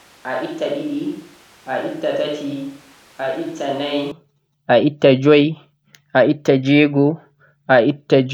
a'ette ɗiɗi, a'etta tati, a'etta nai,